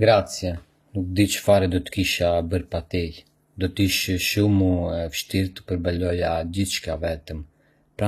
Faleminderit. Nuk di çfarë do të kisha bërë pa ty... do të ishte shumë më e vështirë të përballoja gjithçka vetëm.